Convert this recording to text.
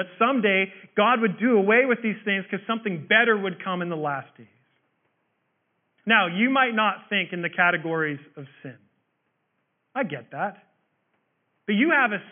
that someday God would do away with these things because something better would come in the last days. Now, you might not think in the categories of sin. I get that. But you have a